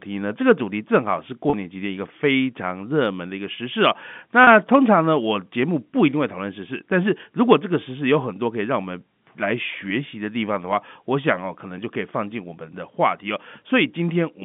题呢，这个主题正好是过年期间一个非常热门的一个时事哦。那通常呢，我节目不一定会讨论时事，但是如果这个时事有很多可以让我们来学习的地方的话，我想哦，可能就可以放进我们的话题哦。所以今天我